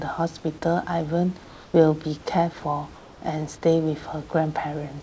the hospital Evan will be cared for and stay with his grandparents